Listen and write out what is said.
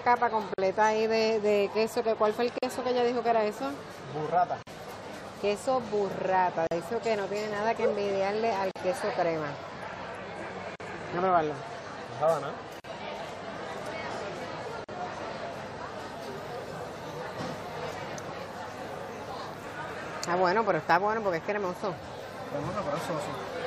capa completa ahí de, queso. ¿Cuál fue el queso que ella dijo que era eso? Burrata. Queso burrata. Dice que no tiene nada que envidiarle al queso crema. No me probarlo. Nada, ¿no? Está bueno, pero está bueno porque es cremoso. Cremoso, pero es soso.